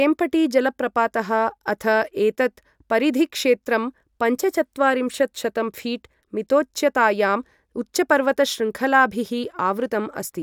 केम्पटी जलप्रपातः अथ एतत् परिधिक्षेत्रं पञ्चचत्वारिंशत्शतं ऴीट् मितोच्चतायाम् उच्चपर्वतशृङ्खलाभिः आवृतम् अस्ति।